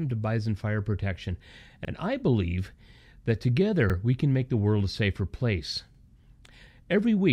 of Bison Fire Protection, and I believe that together we can make the world a safer place. Every week,